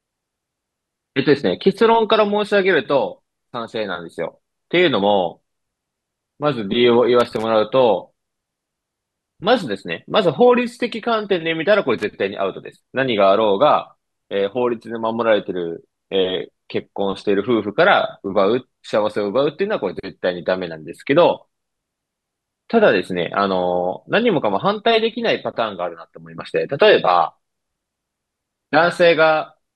えっとですね、結論から申し上げると賛成なんですよ。っていうのも、まず理由を言わせてもらうと、まずですね、まず法律的観点で見たらこれ絶対にアウトです。何があろうが、えー法律で守られてる、えー結婚している夫婦から奪う、幸せを奪うっていうのはこれ絶対にダメなんですけど、ただですね、あのー何もかも反対できないパターンがあるなと思いまして、例えば、男性が、